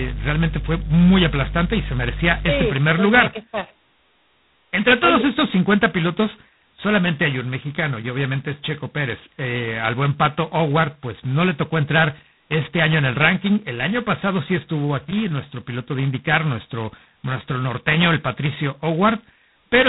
realmente fue muy aplastante y se merecía ese primer lugar. Entre todos estos 50 pilotos, solamente hay un mexicano y obviamente es Checo Pérez. Eh, al buen Pato Howard, pues no le tocó entrar este año en el ranking. El año pasado sí estuvo aquí nuestro piloto de indicar, nuestro, nuestro norteño, el Patricio Howard, pero